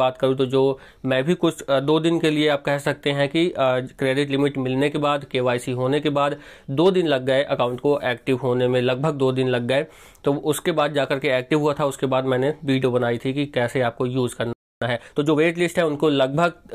बात करूँ तो जो मैं भी कुछ दो दिन के लिए आप कह सकते हैं कि क्रेडिट लिमिट मिलने के बाद के होने के बाद दो दिन लग गए अकाउंट को एक्टिव होने में लगभग दो दिन लग गए तो उसके बाद जाकर के एक्टिव हुआ था उसके बाद मैंने वीडियो बनाई थी कि कैसे आपको यूज़ करना है तो जो वेट लिस्ट है उनको लगभग